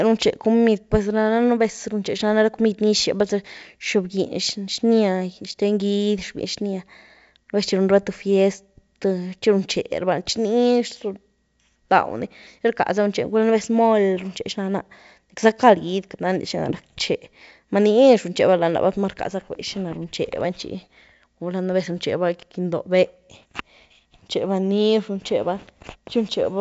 runche cumid' puez raná nubéz runché xana ra cumid' nizh'áz bal za xiobginy xníá xten gyíedy, xíobginy xíá, nubéz chi runruba tïé fiest' tïé chi runcheruba lan, chi nizh rdauni, bal rcaza gunchén, gula nubéz moly runché xnana. Nic'za cald gyiédy queity nandía xina rac'ché uma nizh runcheba laba uma rcaza gac'be'be xina runcheban chi, gula nubéz runcheba gyíindoóh behé, runcheba, nizh runcheba, chi runcheba